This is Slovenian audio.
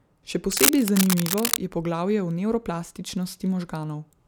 Še posebej zanimivo je poglavje o nevroplastičnosti možganov.